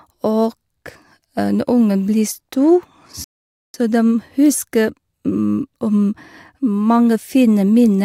Og når ungene blir stor, så dem husker om mange fine minner